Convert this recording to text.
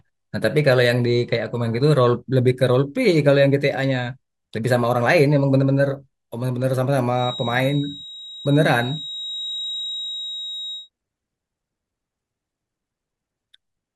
nah tapi kalau yang di kayak aku main gitu role lebih ke role play kalau yang GTA-nya lebih sama orang lain emang bener-bener emang bener sama-sama pemain beneran